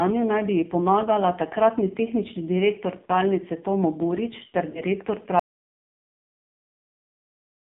dejanju naj bi ji pomagala takratni tehnični direktor pralnice Tomo Burić ter direktor